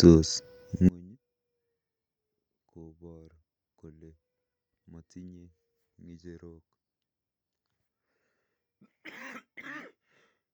ng'ony koboor kole motinye ng'echerok.